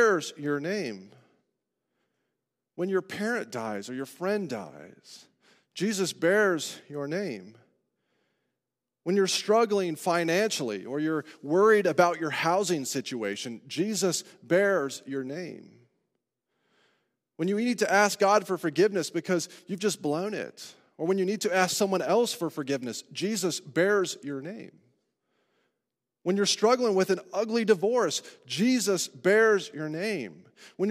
your name. When your parent dies or your friend dies, Jesus bears your name. When you're struggling financially or you're worried about your housing situation, Jesus bears your name. When you need to ask God for forgiveness because you've just blown it or when you need to ask someone else for forgiveness, Jesus bears your name. When you're struggling with an ugly divorce, Jesus bears your name. When